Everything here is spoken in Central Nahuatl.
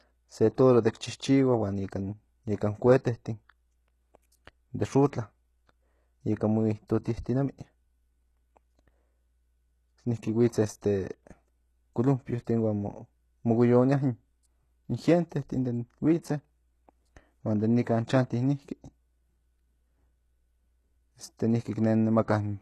se toro dek chichihua huan ikan in kuetetin de xotla ika mo itotinemi niki huits culompitin huan mo huiyonia inngente den huitze huan den nikan chanti niki niki nen nemaka in